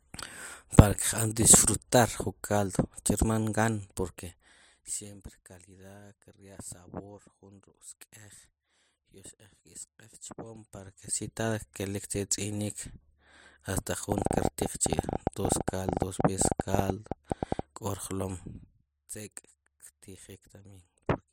Para que qb'an disfrutar ju caldo, chermal nk'aan porque siempre calidad kirya' sabor jun ruk' sk'ej, kyoq xqaaj qi' sk'ej chpoom para que kelik ke tz'inik hasta jun kir tij chi' dos caldo, dos veces caldo, k'o rjlom tzek' ktijiik tambien porque,